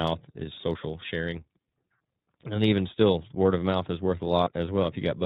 mouth is social sharing. And even still, word of mouth is worth a lot as well. If you got